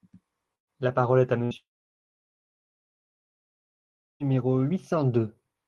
La parole est à Monsieur numéro huit cent deux.